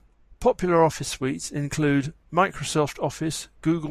Popular office suites include Microsoft Office, Google